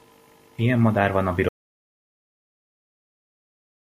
Ilyen madár van a